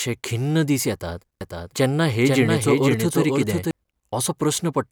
अशे खिन्न दिस येतात जेन्ना हे जिणेचो अर्थ तरी कितें असो प्रस्न पडटा